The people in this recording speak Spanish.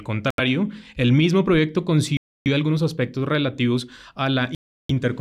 contrario, el mismo proyecto concibe algunos aspectos relativos a la interconexión